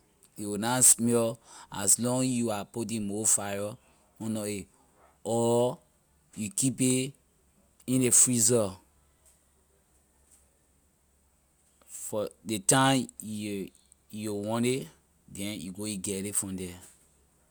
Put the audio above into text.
a will na smell as long you are putting more fire under a or you keep it in ley freezer for ley time you wil- you will want it then you go get ley from the.